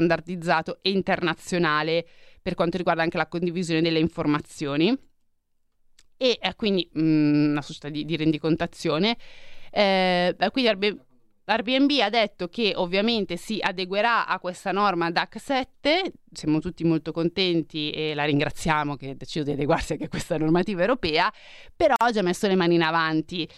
standardizzato e internazionale per quanto riguarda anche la condivisione delle informazioni e eh, quindi mh, mm, una società di, di rendicontazione eh, quindi avrebbe Airbnb ha detto che ovviamente si adeguerà a questa norma DAC 7, siamo tutti molto contenti e la ringraziamo che ha deciso di adeguarsi anche a questa normativa europea, però ha già messo le mani in avanti